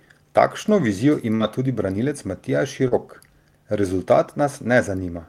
Takšno vizijo ima tudi branilec Matija Širok: "Rezultat nas ne zanima.